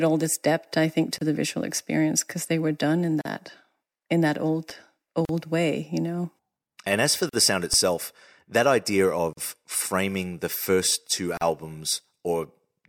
all this depth, I think, to the visual experience because they were done in that in that old old way, you know. And as for the sound itself, that idea of framing the first two albums or